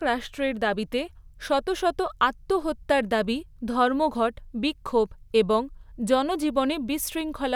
রাষ্ট্রের দাবিতে শত শত আত্মহত্যার দাবি, ধর্মঘট, বিক্ষোভ এবং জনজীবনে বিশৃঙ্খলা